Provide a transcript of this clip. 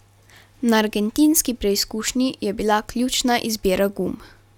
Na argentinski preizkušnji je bila ključna izbira gum.